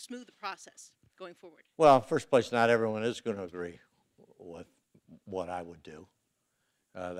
smooth the process going forward? Well, first place, not everyone is going to agree with what I would do. Uh,